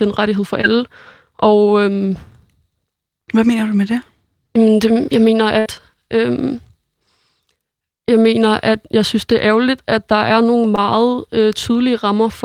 det er en rettighed for alle. Og, øh, Hvad mener du med det? Jamen, mm, det jeg mener, at øh, jeg mener, at jeg synes, det er ærgerligt, at der er nogle meget øh, tydelige rammer